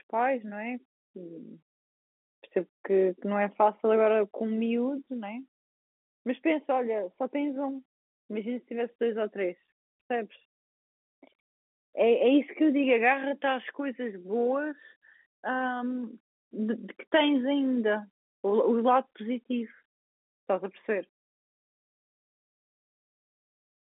pais, não é? Hum, Percebo que, que não é fácil agora com o miúdo, não é? Mas pensa, olha, só tens um. Imagina se tivesse dois ou três, percebes? É, é isso que eu digo, agarra-te às coisas boas, ahm, de, de que tens ainda, o, o lado positivo, estás a perceber?